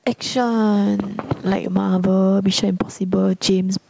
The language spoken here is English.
action like Marvel Mission Impossible